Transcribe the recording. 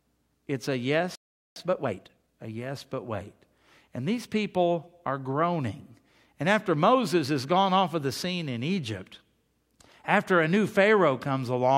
it's a yes, but wait, a yes, but wait. And these people are groaning. And after Moses has gone off of the scene in Egypt, after a new Pharaoh comes along,